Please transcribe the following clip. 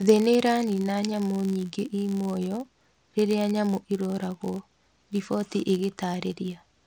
"Thĩĩ nĩranina nyamũ nyingĩ imwoyo rĩrĩa nyamũ iroragwa,"riboti ĩgatarĩria